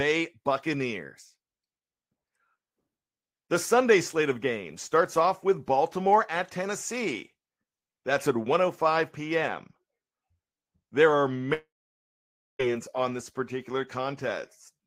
Bay Buccaneers. The Sunday slate of games starts off with Baltimore at Tennessee. That's at 1:05 p.m. There are many opinions on this particular contest.